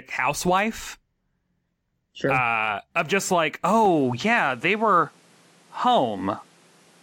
housewife. Sure. Uh, of just like, oh yeah, they were home.